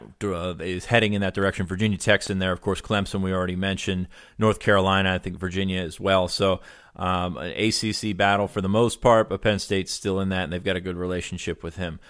uh, is heading in that direction. Virginia Tech's in there, of course. Clemson we already mentioned. North Carolina, I think Virginia as well. So um, an ACC battle for the most part, but Penn State's still in that, and they've got a good relationship with him